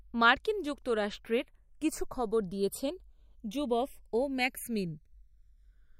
মার্কিন যুক্তরাষ্ট্রের কিছু খবর দিয়েছেন, জুবফ, ও ম্যাক্সমিন